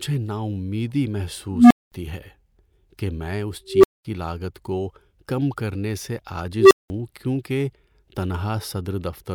مجھے ناامیدی محسوس ہوتی ہے کہ میں اس کی لاگت کو کم کرنے سے عاجز ہوں کیونکہ تنہا صدر دفتر